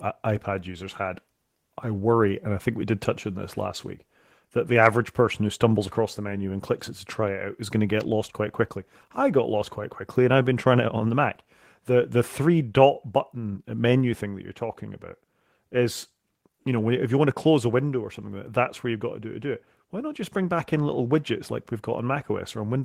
uh, iPad users had. I worry, and I think we did touch on this last week, that the average person who stumbles across the menu and clicks it to try it out is going to get lost quite quickly. I got lost quite quickly, and I've been trying it on the Mac. The the three dot button menu thing that you're talking about is, you know, if you want to close a window or something, like that, that's where you've got to do to do it. Why not just bring back in little widgets like we've got on macOS or on Windows